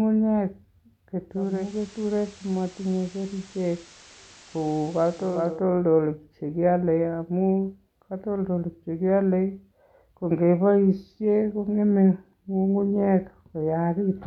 ng'ung'unyek keturek amuu keturek matinye kerichek kou katoldolik che kiale amu katoldolik che kiale ko ngeboisie kong'eme ng'ung'unyek koyaagitu